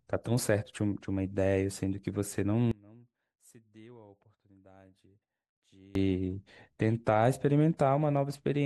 tá tão certo de, um- de uma ideia, sendo que você não, não se deu a oportunidade de tentar experimentar uma nova